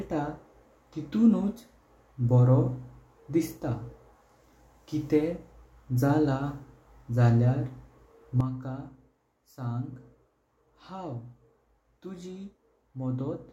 खेळता तितूनुच बरो दिसता। किटे जल्ल जाल्यार मका सांग हाव तुझी मदत